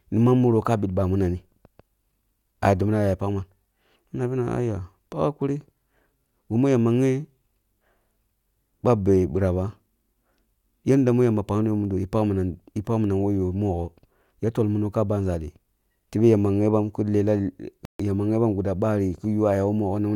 Ni man muroh ka bi minaret? Ah ya dobna ah ya pak man? Nan nabiya nana aiya, pak hakuri, gmi yamba gheh ba beh biraba. Yadda ba mi yamba pakni yoh eh pak minam eh pak minam eh pak minam ko yoh mogho da tol munoh ka bah nzali? Tebe yamba nghebam ki lelah, yamba nghebam guda bari ka ya who mogho ku